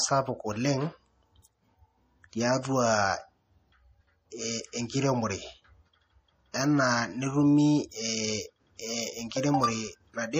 sapuk oleng', tiatua enkiremore. Enaa netumi enkiremore nadede,